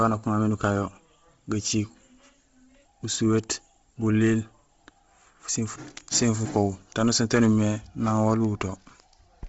wa nak uŋa yo mé nukaan yo: gaciik usuhét, bulmiil, sin fukoow, taan nusaan taan umimé nang waal uwuto.